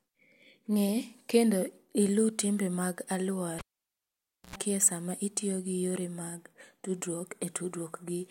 Ng'e kendo iluw timbe mag alwora midakie sama itiyo gi yore mag tudruok e tudruok gi